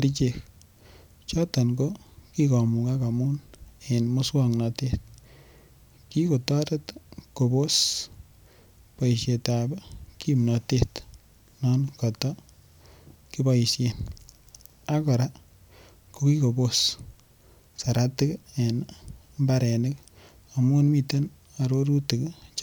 kerichek choton ko ki komugak amun moswoknatet ki kotoret kobos boisietab kimnatet nekoto kiboisien ago kora ki kobos saratik en mbarenik amun miten arorutik